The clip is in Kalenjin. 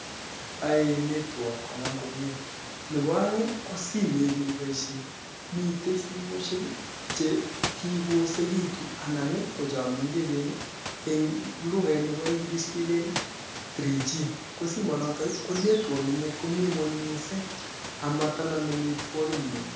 oei network konam komie nebo oeng ko simet neiboishe mitei simoshek che kikoosekitu anan ko cho mengechen eng luket nebo ingilish kelen 3G ko simonoto ko network nenyinet komi ng'weny mising amatanomei netwokit